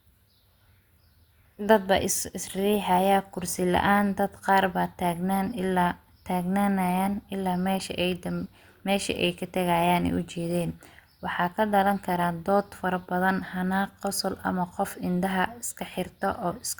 dadba is riixaya kursi laan dad qaar baa taagnanayan ilaa meshi ay katagayan ay ujeeden, waxaa kadaran karaan dood fara badan xanaaq qosol ama qof indhaha iska xirto oo iska